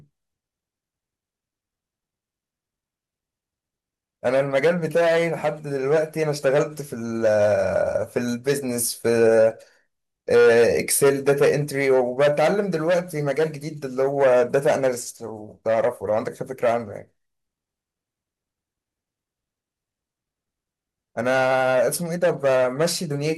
انا المجال بتاعي لحد دلوقتي انا اشتغلت في ال في البيزنس في اكسل داتا انتري وبتعلم دلوقتي مجال جديد اللي هو داتا اناليست وتعرفه لو عندك فكره عنه يعني انا اسمه ايه ده بمشي دنيتي